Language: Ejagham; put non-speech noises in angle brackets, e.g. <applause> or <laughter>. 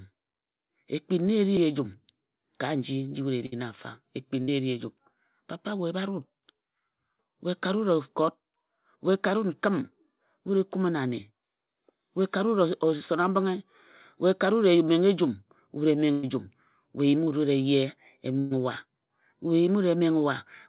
ekpin na eri ejum, ka nji nji wu e ri nna mfa ekpin na e ri ejum apa <unintelligible> we bat wut we kare wut okot, we kare wut nkim wut e kume na ane <noise> we kare wut osona-mbinghe, we kare wut omengha-ejum wut e menghe ejam. Yim wut wut eye e naenghe wa.